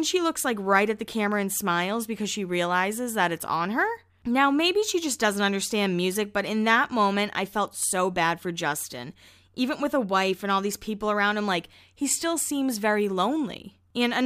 she looks like right at the camera and smiles because she realizes that it's on her. Now, maybe she just doesn't understand music, but in that moment, I felt so bad for Justin. Even with a wife and all these people around him, like, he still seems very lonely. In